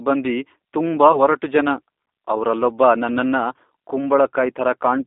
ಸಿಬ್ಬಂದಿ ತುಂಬಾ ಒರಟು ಜನ. ಅವ್ರಲ್ಲೊಬ್ಬ ನನ್ನನ್ನ ಕುಂಬಳಕಾಯ್ ಥರ